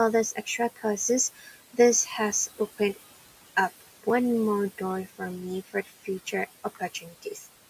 all these extra courses this has opened up one more door for me for future opportunities